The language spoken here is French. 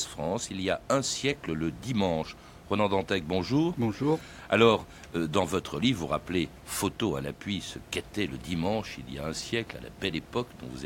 France il y a un siècle le dimanche. Renan Dantec, bonjour. Bonjour. Alors, euh, dans votre livre, vous rappelez, photo à l'appui, ce qu'était le dimanche il y a un siècle, à la belle époque dont vous